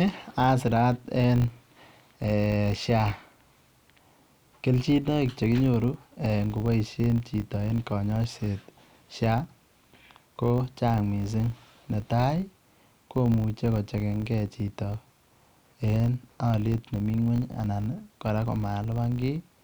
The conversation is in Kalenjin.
asiraat eng [social health authority] kelchinaik chekinyoruu ingoboisien chitoo eng kanyaiseet ii eng [social health authority] ko ne tai ii komuchei ko chekeen kei chitoo eng aliet nemii ngweeny anan kora komalupaan kiiy